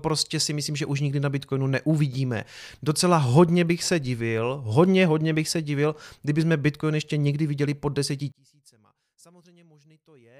prostě si myslím, že už nikdy na Bitcoinu neuvidíme. Docela hodně bych se divil, divil, hodně, hodně bych se divil, kdyby jsme Bitcoin ještě někdy viděli pod deseti tisícema. Samozřejmě možný to je,